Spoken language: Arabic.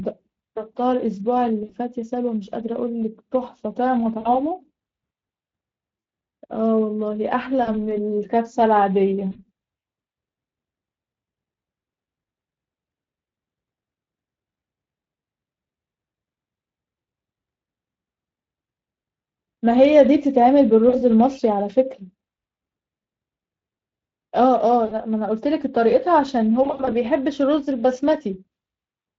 د- جربتها الأسبوع اللي فات يا سلوى مش قادرة أقول لك تحفة طعم طعامه اه والله أحلى من الكبسة العادية ما هي دي بتتعمل بالرز المصري على فكرة اه اه ما انا قلت لك طريقتها عشان هو ما بيحبش الرز البسمتي